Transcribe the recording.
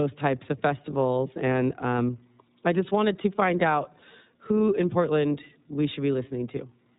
those types of festivals. And um, I just wanted to find out who in Portland we should be listening to.